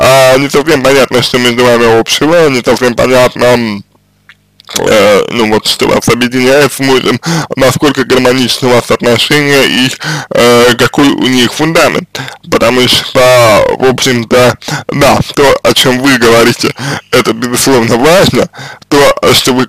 А, не совсем понятно, что между вами общего, не совсем понятно, Э, ну вот, что вас объединяет с мужем, насколько гармоничны у вас отношения и э, какой у них фундамент. Потому что, в общем-то, да, то, о чем вы говорите, это безусловно важно, то, а что вы